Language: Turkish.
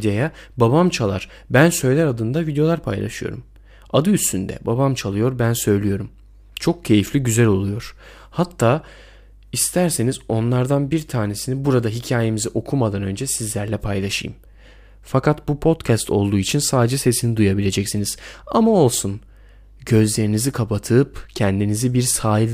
medyaya babam çalar, ben söyler adında videolar paylaşıyorum. Adı üstünde babam çalıyor, ben söylüyorum. Çok keyifli, güzel oluyor. Hatta İsterseniz onlardan bir tanesini burada hikayemizi okumadan önce sizlerle paylaşayım. Fakat bu podcast olduğu için sadece sesini duyabileceksiniz. Ama olsun. Gözlerinizi kapatıp kendinizi bir sahilde